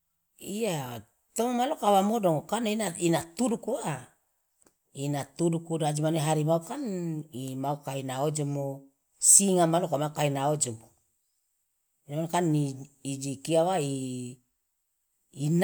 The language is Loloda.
iya tomo mane lo kawa modongo kan ena ina tuduku wa ina tuduku de aje mane harimau kan imauka ina ojomo singa mane lo mau ka ina ojomo ijikia wa